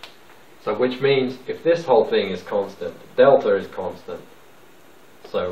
So which means if this whole thing is constant, delta is constant, so